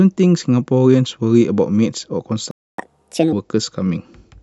don't think Singaporeans worry about maids or construction workers coming